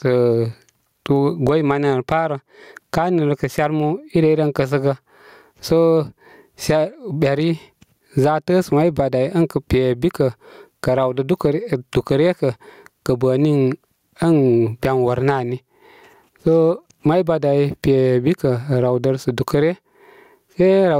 sə gwoi mane an pa rə ka nini rə kə' shyarmu i reven kəsəgə sə shgar, beri za təə sə may baka ai ən kə' pe bikə' kə' rawdə dukə rgə dukə ryə kə' kə bə nii ən ben wor nə ani. Sə may badə ai be bikə rawdərə sə dukə ryə se